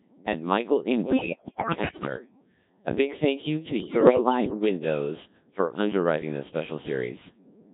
and Michael Ingui, our founder. A big thank you to Euroline Windows for underwriting this special series.